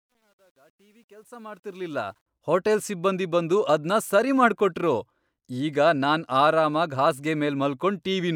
ಇನ್ ಆದಾಗ T V ಕೆಲ್ಸ ಮಾಡ್ತಿರ್ಲಿಲ್ಲ, ಹೋಟೆಲ್ ಸಿಬ್ಬಂದಿ ಬಂದು ಅದ್ನ ಸರಿ ಮಾಡ್ಕೊಟ್ರು. ಈಗ ನಾನ್ ಆರಾಮಾಗ್ ಹಾಸ್ಗೆ ಮೇಲ್ ಮಲ್ಕೊಂಡು ಟಿ ವಿ